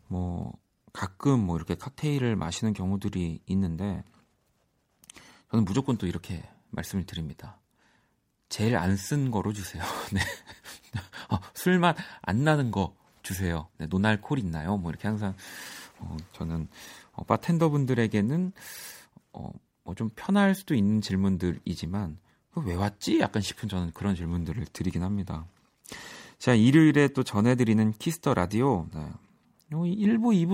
뭐 가끔 뭐 이렇게 칵테일을 마시는 경우들이 있는데 저는 무조건 또 이렇게 말씀을 드립니다. 제일 안 쓴 거로 주세요. 네. 어, 술맛 안 나는 거 주세요. 네, 노날콜 있나요? 뭐 이렇게 항상 어, 저는 어, 바텐더 분들에게는 어, 뭐좀 편할 수도 있는 질문들이지만 그 왜 왔지? 약간 싶은 저는 그런 질문들을 드리긴 합니다. 자, 일요일에 또 전해드리는 키스터 라디오. 네. 1부, 어, 2부